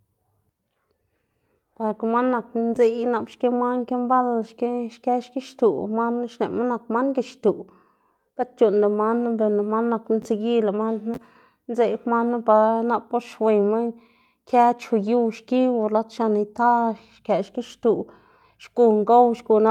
Lëꞌkga man nak ndziꞌy nap man xki mbal xki xkë xgixtuꞌ man knu xneꞌma nak man gixtuꞌ, bët c̲h̲uꞌnnda man knu ber lëꞌ man nak mtsigi lëꞌ man knu ndzeꞌb man knu, ba nap or xwiyma kë chu yu xki o lad x̱an ita xkëꞌ xgixtuꞌ, xgu ngow xgu